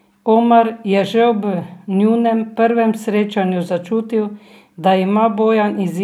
Omar je že ob njunem prvem srečanju začutil, da ima Bojan